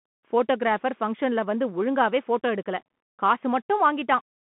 Photographer பங்ஷன்ல வந்து ஒழுங்காவே போட்டோ எடுக்கல. காசு மட்டும் வாங்கிட்டான்.